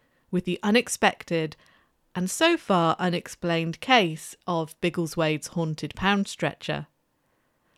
with the unexpected and so far unexplained case of Biggleswade's haunted Poundstretcher.